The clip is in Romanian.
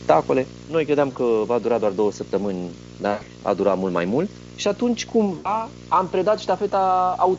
spectacole. Noi credeam că va dura doar două săptămâni, dar a durat mult mai mult. Și atunci cumva am predat ștafeta